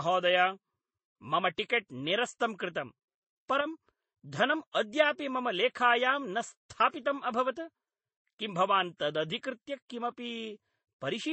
महोदय! मम टिकेट् निरस्तं कृतम्, परं धनं अद्यापि मम लेखायां न स्थापितम् अभवत्। किं भवान् तदधिकृत्य किमपि